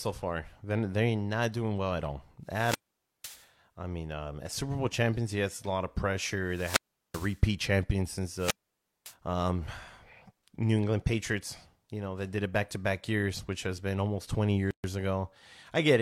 so far. Then they're not doing well at all. I mean, um, as Super Bowl champions, yes, a lot of pressure. repeat champion since uh, um, New England Patriots. You know, they did it back to back years, which has been almost 20 years ago. I get